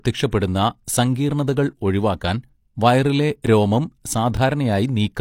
പ്രത്യക്ഷപ്പെടുന്ന സങ്കീർണതകൾ ഒഴിവാക്കാൻ വയറിലെ രോമം സാധാരണയായി നീക്കം